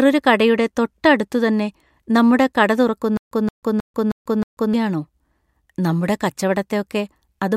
കടയുടെ തൊട്ട അടുത്തുതന്നെ നമ്മുടെ കട തുറക്കുന്നത് ബുദ്ധിയാണോ? നമ്മുടെ കച്ചവടത്തെ ഒക്കെ അത്